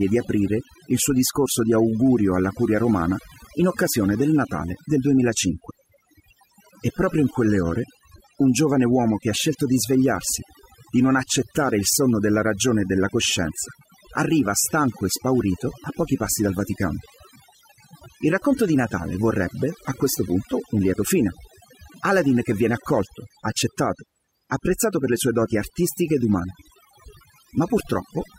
di aprire il suo discorso di augurio alla curia romana in occasione del Natale del 2005. E proprio in quelle ore, un giovane uomo che ha scelto di svegliarsi, di non accettare il sonno della ragione e della coscienza, arriva stanco e spaurito a pochi passi dal Vaticano. Il racconto di Natale vorrebbe, a questo punto, un lieto fine. Aladdin che viene accolto, accettato, apprezzato per le sue doti artistiche ed umane. Ma purtroppo